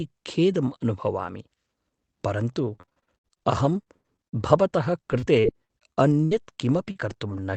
खेदम् अनुभवामि, परन्तु अहं भवतः कृते अन्यत् किमपि कर्तुं न